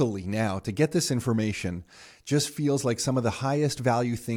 now, to get this information, just feels like some of the highest value things